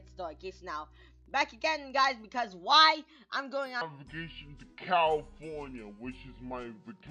started, okay, so now, back again guys, because why? I'm going on vacation to California, which is my